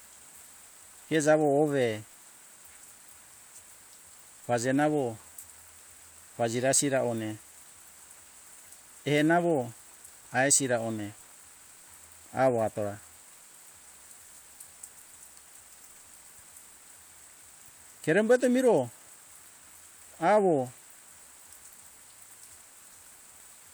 ke jawo ove pazenawo pazira siraone ke nawo ai siraone awo atora kerembo ta miro awo